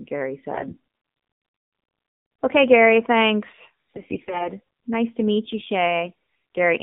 Gary said. Okay, Gary, thanks, Sissy said. Nice to meet you, Shay, Gary